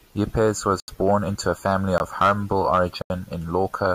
Yepes was born into a family of humble origin in Lorca,